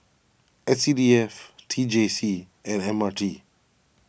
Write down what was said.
S C D F T J C and M R G